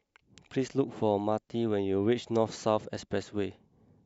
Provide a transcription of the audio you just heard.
please look for Marty when you reach North South Expressway